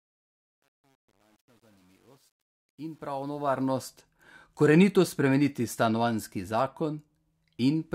povečati finančno zanimivost in pravno varnost, korenito spremeniti stanovanjski zakon in